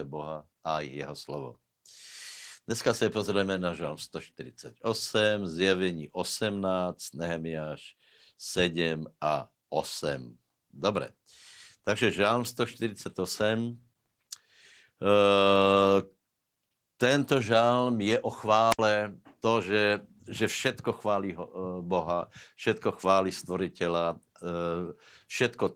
Boha a jeho slovo. Dneska se pozrieme na žalm 148, zjevení 18, Nehemiáš 7 a 8. Dobre, takže žalm 148. E, eh, tento žalm je o chvále, to, že, že všetko chválí eh, Boha, všetko chválí stvoriteľa, E, všetko